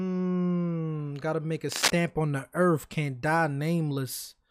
Mm, gotta make a stamp on the earth, can't die nameless.